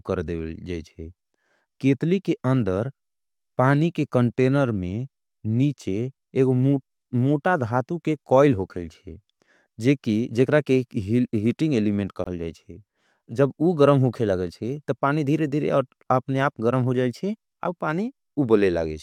कर देवेंचे। केतली के अंदर पानी के कंटेनर में नीचे एक मूता धातू के कॉयल होगायेंचे। जेकि, जेकरा के हीटिंग एलिमेंट कहल जायेंचे। जब उगर्म होगे लागेंचे, तब पानी धिरे धिरे आपने गरम हो जायेंचे, अब पानी उबले लागेंचे।